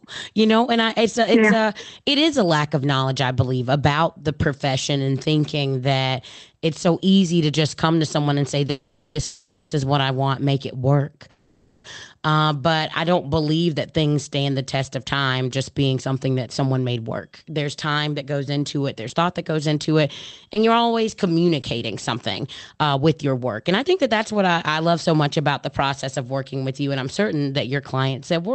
you know and i it's a it's yeah. a it is a lack of knowledge i believe about the profession and thinking that it's so easy to just come to someone and say this is what i want make it work uh, but i don't believe that things stand the test of time just being something that someone made work there's time that goes into it there's thought that goes into it and you're always communicating something uh, with your work and i think that that's what I, I love so much about the process of working with you and i'm certain that your clients at